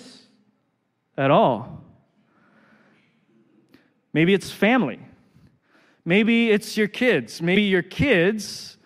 at all. Maybe it's family. Maybe it's your kids. Maybe your kids